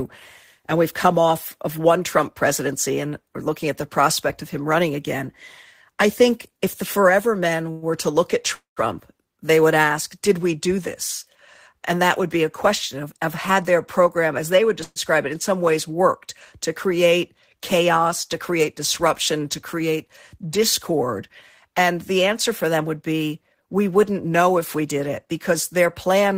and we've come off of one Trump presidency and we're looking at the prospect of him running again. I think if the forever men were to look at Trump, they would ask, did we do this? And that would be a question of, of had their program, as they would describe it, in some ways worked to create chaos, to create disruption, to create discord. And the answer for them would be, we wouldn't know if we did it because their plan